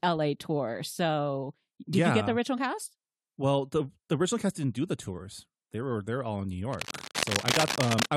LA tour. So did yeah. you get the original cast? Well, the, the original cast didn't do the tours. They were they're all in New York. So I got um I